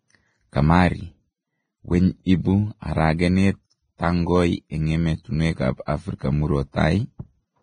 Kamari: weny ibu aragenet tangoi en ematunwek ap Africa murotai?